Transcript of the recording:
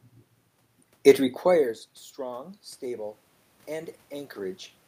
It requires strong, stable end-anchorage